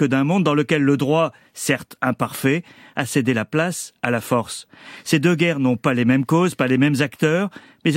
d'un monde dans lequel le droit, certes imparfait, a cédé la place à la force. Ces deux guerres n'ont pas les mêmes causes, pas les mêmes acteurs, mais